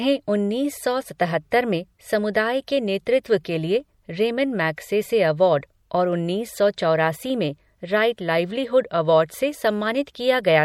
उन्हें उन्नीस सौ सतहत्तर में समुदाय के नेतृत्व के लिए रेमन मैग्सेसे अवार्ड और उन्निस सौ चौरासी में राइट लाइवलीहुड अवार्ड से सम्मानित किया गया